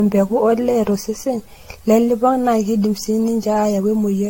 empeku olee tosesen lelipong' naa keidim sii ninche aayau emoyian.